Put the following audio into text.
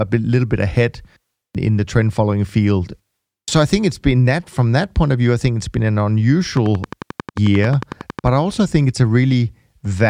a bit, little bit ahead in the trend following field so I think it's been that from that point of view, I think it's been an unusual year, but I also think it's a really